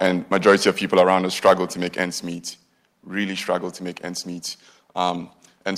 and majority of people around us struggled to make ends meet, really struggled to make ends meet. Um, and